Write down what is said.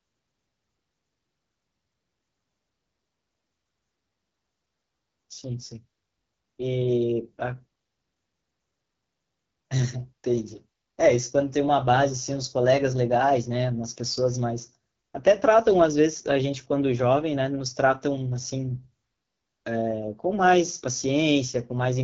sim sim e ah, entendi é isso quando tem uma base assim uns colegas legais né umas pessoas mais até tratam às vezes a gente quando jovem né nos tratam assim com mais paciência, com mais